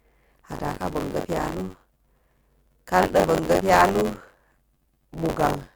ata̱ka̱ ba̱nji pyalu kalɗa banji pyalu muga̱n